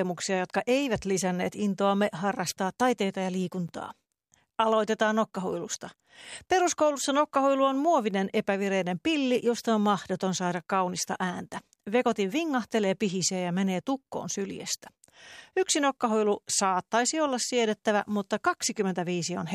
kokemuksia, jotka eivät lisänneet intoamme harrastaa taiteita ja liikuntaa. Aloitetaan nokkahuilusta. Peruskoulussa nokkahuilu on muovinen epävireinen pilli, josta on mahdoton saada kaunista ääntä. Vekotin vingahtelee, pihisee ja menee tukkoon syljestä. Yksi nokkahuilu saattaisi olla siedettävä, mutta 25 on